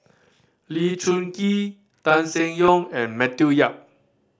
Lee Choon Kee Tan Seng Yong and Matthew Yap